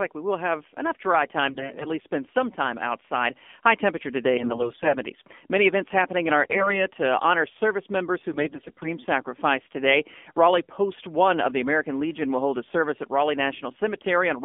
like we will have enough dry time to at least spend some time outside. High temperature today in the low 70s. Many events happening in our area to honor service members who made the supreme sacrifice today. Raleigh Post 1 of the American Legion will hold a service at Raleigh National Cemetery on